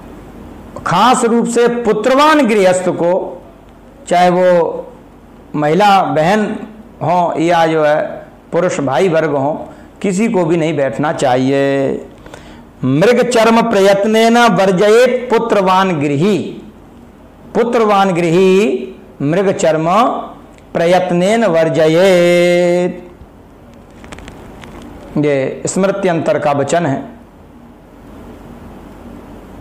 खास रूप से पुत्रवान गृहस्थ को चाहे वो महिला बहन हो या जो है पुरुष भाई वर्ग हों किसी को भी नहीं बैठना चाहिए मृग चर्म प्रयत्न न वर्जये पुत्रवान गृही पुत्रवान गृही मृग चर्म प्रयत्न वर्जये ये स्मृति अंतर का वचन है